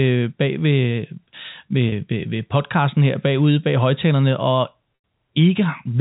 ved, bag ved, ved, ved, ved podcasten her, bagude bag højtalerne, og ikke ved,